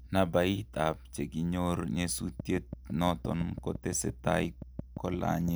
Nabait ap chekonyor nyesuteit naton kotesetai kolanyen